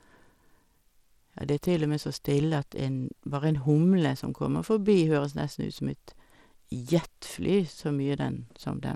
Ja, det er til og med så stille at en bare en humle som kommer forbi, høres nesten ut som et jetfly så mye den som den